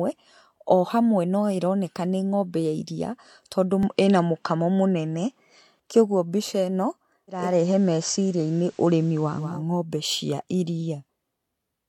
o hamwe no ĩroneka nĩ ng'ombe ya iria, tondũ ĩna mũkamo mũnene, koguo mbica ĩno, ĩrarehe meciriainĩ ũrĩmi wa ng'ombe cia iriia.